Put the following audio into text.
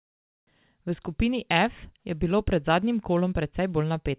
V skupini F je bilo pred zadnjim kolom precej bolj napeto.